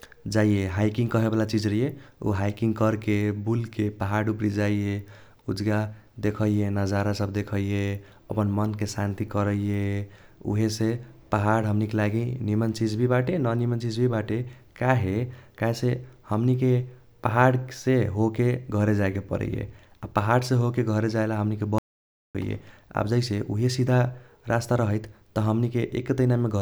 जाइये हाइकिंग कहे वाला चिज रहैये उ हाइकिंग कर्के बुल्के पाहाड उपरि जाइये उजगा देखैये नाजारा सब देखैये अपन मनके सान्ति करैये उहेसे पाहाद हमनीके लागि निमन चिज भी बाटे न निमन चिज भी बाटे काहे काहेसे हमनीके पाहाडसे होके घरे जाइके परैये आ पाहाडसे होके घरे जाइला हमनीके लगैये, आब जैसे उहे सीधा रास्ता रहैत त हमनीके एके तैनामे